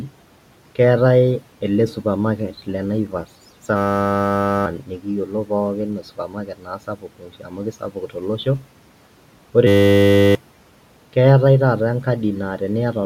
keetae ele supermarket lee]Naivas sapuk enikiyiolo oo supermarket sapuk amu kisapuk tele Osho ore keetae taata enkadi naa teniata